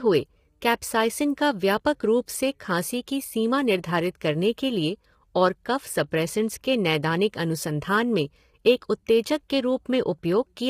हुए, कैप्साइसिन का व्यापक रूप से खांसी की सीमा निर्धारित करने के लिए और कफ सप्रेसेंट्स के नैदानिक अनुसंधान में एक उत्तेजक के रूप में उपयोग किया